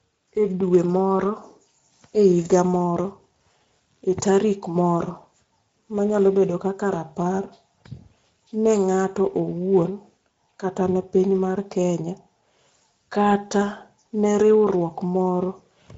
edwe moro e iga moro e tarik moro manyalo bedo kaka rapar ne ng'ato owuon, kata ne piny mar Kenya kata ne riwruok moro.